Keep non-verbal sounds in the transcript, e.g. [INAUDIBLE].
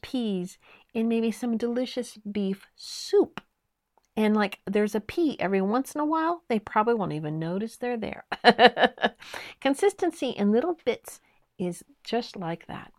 peas in maybe some delicious beef soup, and like there's a pea every once in a while, they probably won't even notice they're there. [LAUGHS] Consistency in little bits is just like that,